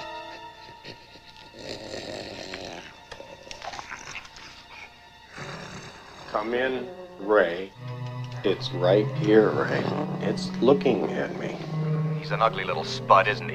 Come in, Ray. It's right here, Ray. It's looking at me. He's an ugly little spud, isn't he?